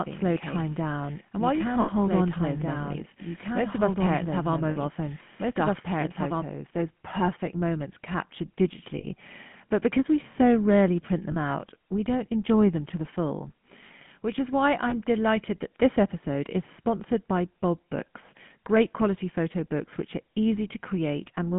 being the case. And while you can't slow time down, you can hold on to those memories. Most of us parents have our mobile phones stuffed with photos, those perfect moments captured digitally. But because we so rarely print them out, we don't enjoy them to the full which is why I'm delighted that this episode is sponsored by Bob Books, great quality photo books which are easy to create and will